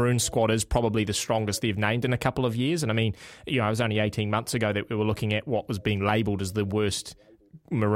Maroon squad is probably the strongest they've named in a couple of years. And I mean, you know, it was only 18 months ago that we were looking at what was being labelled as the worst maroon